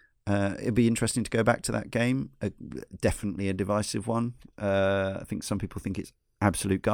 Uh, it'd be interesting to go back to that game. Uh, definitely a divisive one. Uh, I think some people think it's absolute